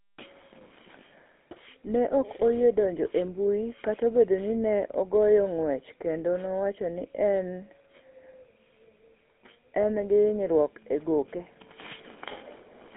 Ne ok oyie donjo e mbui kata obedo ni ne ogoyo ng’wech kendo nowacho ni ne en gi hinyruok e goke.